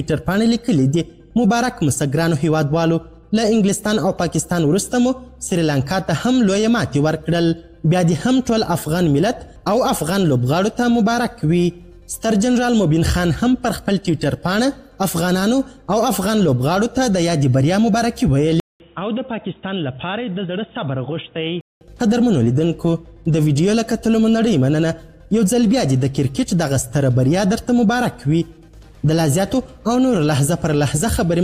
ټویټر پاڼه لیکلي دي مبارک مو سګرانو هیوادوالو له انګلستان او پاکستان وروسته مو سریلانکا ته هم لویه ماتې ورکړل بیا دې هم ټول افغان ملت او افغان لوبغاړو ته مبارک وي ستر جنرال مبین خان هم پر خپل ټویټر پاڼه افغانانو او افغان لوبغاړو ته د یادې بریا مبارکي ویلې او د پاکستان لپاره د زړه صبر غوښتی قدرمنو لیدونکو د ویډیو له کتلو مو نړۍ مننه یو ځل بیا دې د کرکټ دغه ستره بریا درته مبارک وي د لا زیاتو او نور لحظه پر لحظه خبرې